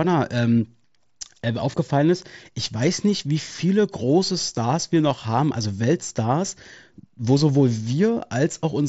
Turner ähm, äh, aufgefallen ist, ich weiß nicht, wie viele große Stars wir noch haben, also Weltstars, wo sowohl wir als auch unsere